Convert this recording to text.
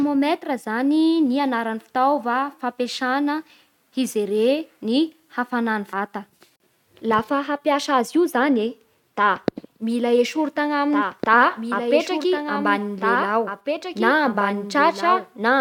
Termometira zany ny anaran'ny fitaova fampiasa hijere ny hafanan'ny vata. Lafa hampiasa azy io zany e da mila esory tanamigny da apetraky amban'ny lela ao, na mabany tratra, na